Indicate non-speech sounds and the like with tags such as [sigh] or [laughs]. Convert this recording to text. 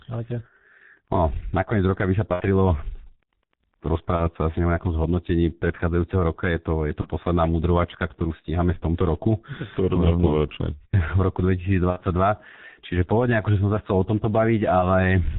Ahojte. No, nakoniec roka by sa patrilo rozprávať sa asi o nejakom zhodnotení predchádzajúceho roka. Je to, je to posledná mudrovačka, ktorú stíhame v tomto roku. To v roku, [laughs] v roku 2022. Čiže pôvodne akože som sa chcel o tomto baviť, ale